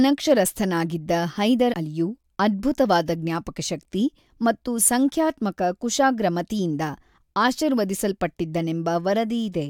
ಅನಕ್ಷರಸ್ಥನಾಗಿದ್ದ ಹೈದರ್ ಅಲಿಯು ಅದ್ಭುತವಾದ ಜ್ಞಾಪಕಶಕ್ತಿ ಮತ್ತು ಸಂಖ್ಯಾತ್ಮಕ ಕುಶಾಗ್ರಮತಿಯಿಂದ ಆಶೀರ್ವದಿಸಲ್ಪಟ್ಟದ್ದನೆಂಬ ವರದಿಯಿದೆ.